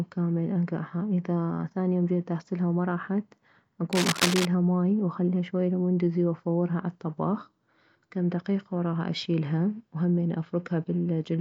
كامل انكعها اذا ثاني يوم جيت اغسلها وما راحت اكوم اخليلها ماي واخليلها شوية لمندزي وافورها عالطباخ كم دقيقة وراها اشيلها وهمين افركها بالجلافة